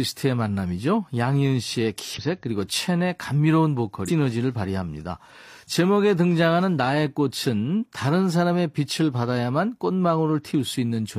만남이죠. 양희은 씨의 깊은 음색 그리고 첸의 감미로운 보컬이 시너지를 발휘합니다. 제목에 등장하는 나의 꽃은 다른 사람의 빛을 받아야만 꽃망울을 틔울 수 있는